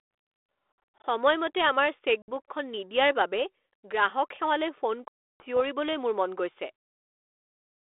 সময়মতে আমাৰ চেকবুকখন নিদিয়াৰ বাবে গ্ৰাহক সেৱালৈ ফোন চিঞৰিবলৈ মোৰ মন গৈছে।